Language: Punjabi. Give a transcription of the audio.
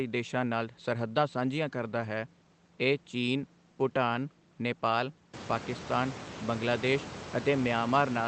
ਦੇਸ਼ਾ ਨਾਲ ਸਰਹੱਦਾਂ ਸਾਂਝੀਆਂ ਕਰਦਾ ਹੈ, ਇਹ ਚੀਨ, ਭੂਟਾਨ, ਨੇਪਾਲ, ਪਾਕਿਸਤਾਨ, ਬੰਗਲਾਦੇਸ਼ ਅਤੇ ਮਿਆਂਮਾਰ ਨਾਲ